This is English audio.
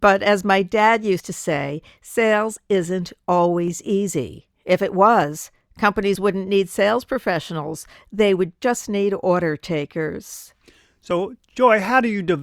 But as my dad used to say, sales isn't always easy. If it was, companies wouldn't need sales professionals, they would just need order takers. So, Joy, how do you